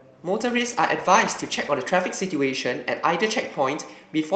motorists are advised to check on the traffic situation at either checkpoint before